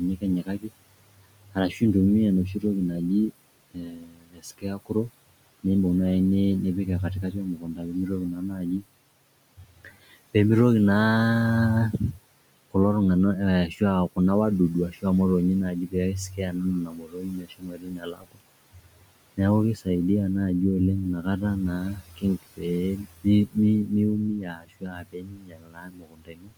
aanya arashu intumia enoshitoki naji escarecrow niim'bung nipik empolos emukunda piimitoki naa naaji kuna kuruk ashu kuna motonyi pee i scare naa nena motonyi meshomoita enelakwa niaku kisaidia naaji oleng' inakata naa pee miumia ashu pee miinyal naa ena mukunda ino